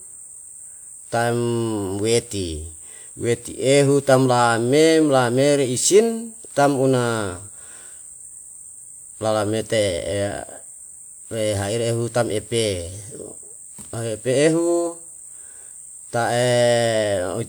tam weti. Weti ehu tam laame, umlaamere isin, tam una lawamete re haere utam epe, oepe ehu, ta'e